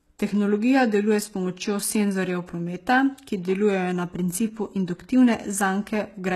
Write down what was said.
Tehnologija deluje s pomočjo senzorjev prometa, ki delujejo na principu induktivne zanke